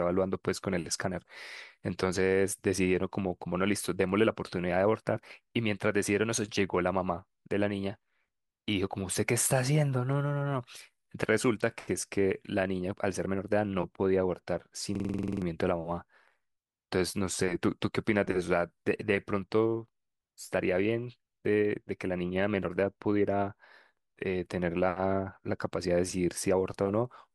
evaluando pues con el escáner. Entonces decidieron como, como no, listo, démosle la oportunidad de abortar. Y mientras decidieron eso, llegó la mamá de la niña y yo como, ¿usted qué está haciendo? No, no, no, no. Resulta que es que la niña, al ser menor de edad, no podía abortar sin consentimiento de la mamá. Entonces, no sé, ¿tú, tú qué opinas de eso? O sea, de, de pronto estaría bien de, de que la niña menor de edad pudiera eh, tener la, la capacidad de decidir si aborta o no,